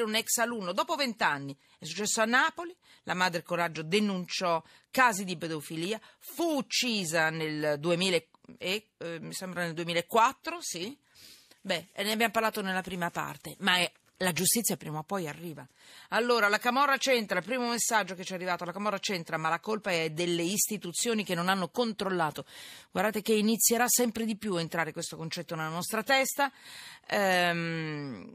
un ex alunno dopo vent'anni. È successo a Napoli, la madre Coraggio denunciò casi di pedofilia, fu uccisa nel, 2000, eh, eh nel 2004, sì. Beh, ne abbiamo parlato nella prima parte, ma è la giustizia prima o poi arriva. Allora, la Camorra c'entra, il primo messaggio che ci è arrivato, la Camorra c'entra, ma la colpa è delle istituzioni che non hanno controllato. Guardate che inizierà sempre di più a entrare questo concetto nella nostra testa. Ehm,